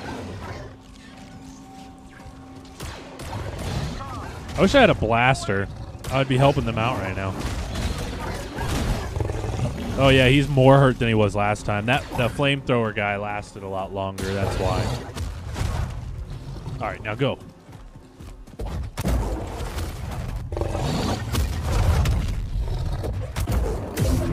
I wish I had a blaster. I would be helping them out right now. Oh yeah, he's more hurt than he was last time. That the flamethrower guy lasted a lot longer, that's why. Alright, now go.